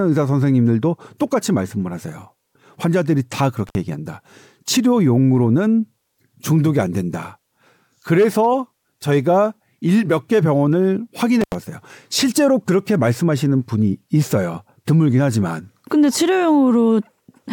의사 선생님들도 똑같이 말씀을 하세요. 환자들이 다 그렇게 얘기한다. 치료용으로는 중독이 안 된다. 그래서 저희가 일 몇 개 병원을 확인해 봤어요. 실제로 그렇게 말씀하시는 분이 있어요. 드물긴 하지만. 근데 치료용으로